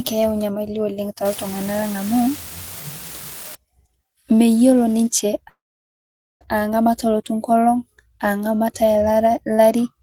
keyau nyamali oleng to ltung'ana laang' amu meiyeloo ninchee aa ng'amataa ootu, aa ng'amataa araa laarii